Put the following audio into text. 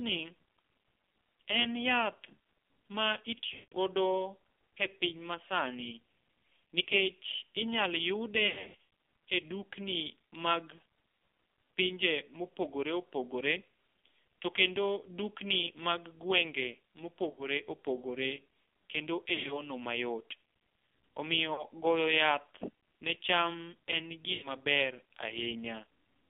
en yath ma itiyo godo e piny masani nikech inyalo yude e dukni mag pinje mopogore opogore to kendo dukni mag gwenge mopogore opogore, kendo e yorno mayot. Omiyo goyo yath ne cham en gimaber ahinya.